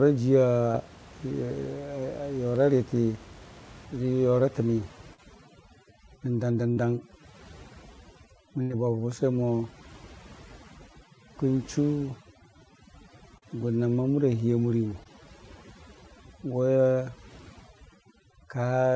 jiiya muriiyu rəya mura yora jiiya yora riti rəyə yora tənii dəndang dəndang məni bo bən sʊwe mo kən chu gʊnəma murahii a muriiyu wʊka